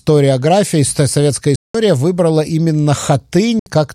историография, советская история выбрала именно Хатынь как